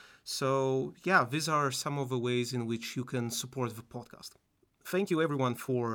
So, yeah, these are some of the ways in which you can support the podcast. Thank you everyone for